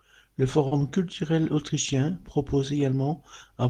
Le Forum culturel autrichien propose également un